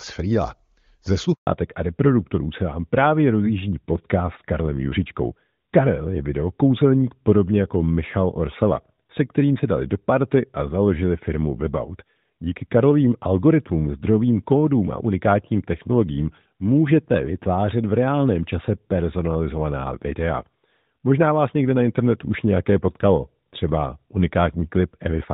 z Frýla. Ze sluchátek a reproduktorů se vám právě rozjíždí podcast s Karlem Juřičkou. Karel je videokouzelník podobně jako Michal Orsava, se kterým se dali do party a založili firmu Webout. Díky Karlovým algoritmům, zdrojovým kódům a unikátním technologiím můžete vytvářet v reálném čase personalizovaná videa. Možná vás někde na internetu už nějaké potkalo, třeba unikátní klip Evy